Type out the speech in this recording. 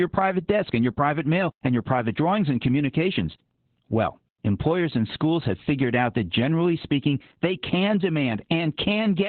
your private desk and your private mail and your private drawings and communications? Well, employers and schools have figured out that generally speaking, they can demand and can get